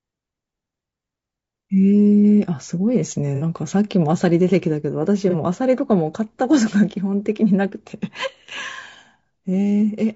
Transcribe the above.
えー、あ、すごいですね。なんかさっきもアサリ出てきたけど、私もうアサリとかも買ったことが基本的になくて。えー、え、